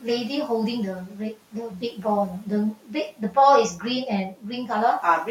lady holding the red the big ball the big the ball is green and green colour